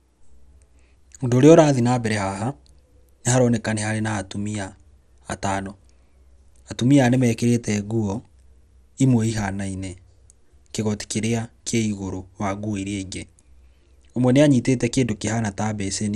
Ũndũ ũrĩa ũrathi na mbere haha, nĩharoneka nĩ harĩ na atumia atano, atumia aya nĩmekĩrĩte nguo ihanaine, kĩgoti kĩrĩa kĩ igũrũ wa nguo iria ingĩ. Ũmwe nĩ anyitĩte kĩndũ kĩhana ta mbĩcĩni